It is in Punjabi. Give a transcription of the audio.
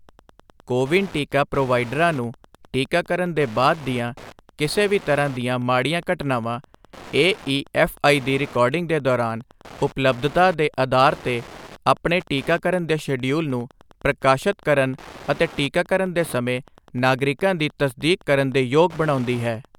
ਕੋਵਿਨ ਟੀਕਾ ਪ੍ਰੋਵਾਈਡਰਾਂ ਨੂੰ ਟੀਕਾਕਰਨ ਦੇ ਬਾਅਦ ਦੀਆਂ ਕਿਸੇ ਵੀ ਤਰ੍ਹਾਂ ਦੀਆਂ ਮਾੜੀਆਂ ਘਟਨਾਵਾਂ ਏਈਐਫਆਈ ਦੀ ਰਿਕਾਰਡਿੰਗ ਦੇ ਦੌਰਾਨ, ਉਪਲਬਧਤਾ ਦੇ ਅਧਾਰ ਤੇ ਆਪਣੇ ਟੀਕਾਕਰਨ ਦੇ ਸ਼ਡਿਊਲ ਨੂੰ ਪ੍ਰਕਾਸ਼ਤ ਕਰਨ ਅਤੇ ਟੀਕਾਕਰਨ ਦੇ ਸਮੇਂ ਨਾਗਰਿਕਾਂ ਦੀ ਤਸਦੀਕ ਕਰਨ ਦੇ ਯੋਗ ਬਣਾਉਂਦੀ ਹੈ।